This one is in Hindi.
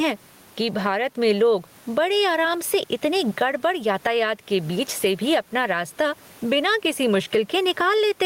है कि भारत में लोग बड़े आराम से इतने गड़बड़ यातायात के बीच से भी अपना रास्ता बिना किसी मुश्किल के निकाल लेते